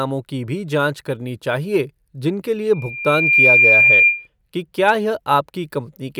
की भी जांच करनी चाहिए जिनके लिए भुगतान किया गया है, कि क्या यह आपकी कंपनी के